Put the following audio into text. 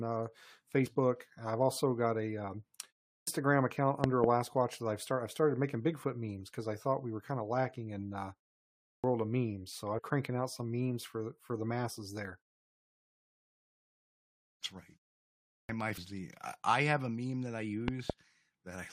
uh, Facebook. I've also got a um, Instagram account under Alasquatch that I've started. I've started making Bigfoot memes because I thought we were kind of lacking in uh, the world of memes. So I've cranking out some memes for the, for the masses there. That's right. My my is the I have a meme that I use that I